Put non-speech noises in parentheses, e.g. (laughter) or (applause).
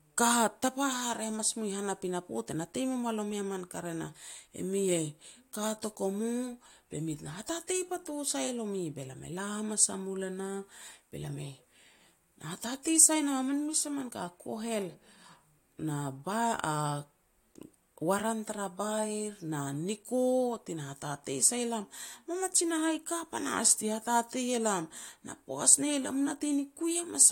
ka tapa haraeh mas mui han a pinapo te natei me mua lomi a min ka re nah. Emi e ka tuku mu, be mi te na natei patu sai no mi. Be lam e la hamas a mul e nah, be lam na hatatei sai nom a min mes a min ka, kohel, (hesitation) a waran tara bair, na niko ti na hatatei sai e lam. Mamajin a hai ka panahas ti hatatei e lam, na poaj ne heh lam natei ni kui hamas